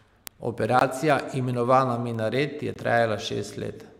Operacija, imenovana Minaret, je trajala šest let.